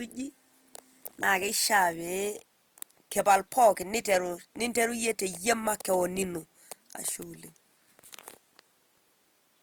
suuji naa keifaa nekipal pookin ninteru iyie teyie makewan.